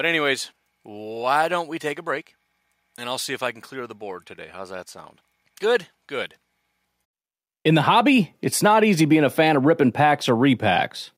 But anyways, why don't we take a break? and I'll see if I can clear the board today. How's that sound? Good? Good. In the hobby, it's not easy being a fan of ripping packs or repacks.